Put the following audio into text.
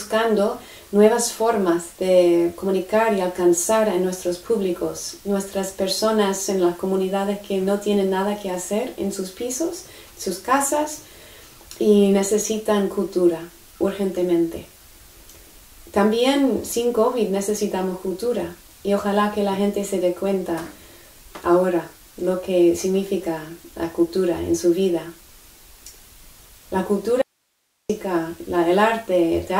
buscando nuevas formas de comunicar y alcanzar a nuestros públicos, nuestras personas en las comunidades que no tienen nada que hacer en sus pisos, sus casas, y necesitan cultura urgentemente. También sin COVID necesitamos cultura y ojalá que la gente se dé cuenta ahora lo que significa la cultura en su vida. La cultura, música, el arte, el